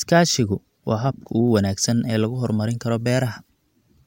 Iskaashigu waa habka ugu wanaagsan ee lagu horumarin karo beeraha.